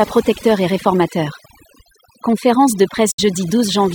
protecteur et réformateur. Conférence de presse jeudi 12 janvier